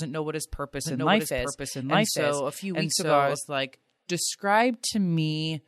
know what his purpose in life is and so a few weeks ago i was like describe to me